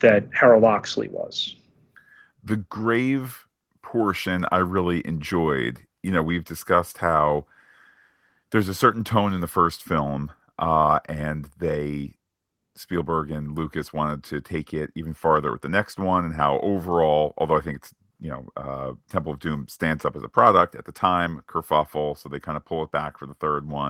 that Harold Oxley was. The grave portion I really enjoyed. You know, we've discussed how there's a certain tone in the first film, uh, and they Spielberg and Lucas wanted to take it even farther with the next one, and how overall, although I think it's you know uh, Temple of Doom stands up as a product at the time, kerfuffle, so they kind of pull it back for the third one.